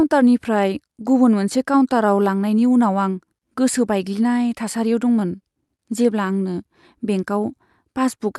काउन्टारनिफ्राय गुबुन मोनसे काउन्टाराव लांनायनि उनाव आं गोसो बायग्लिनाय थासारियाव दंमोन, जेब्ला आंनो बेंकाव पासबुक